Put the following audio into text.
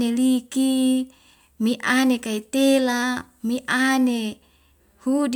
liki me'ane kaitela me'ane hudi